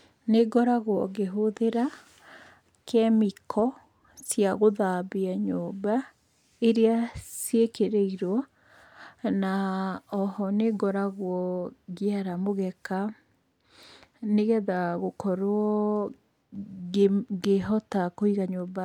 Nĩngoragwo ngĩhũthĩra chemical cia gũthambia nyũmba iria ciĩkĩrĩirwo, na oho nĩngoragwo ngĩara mũgeka, nĩgetha gũkorwo ngĩhota kũiga nyũmba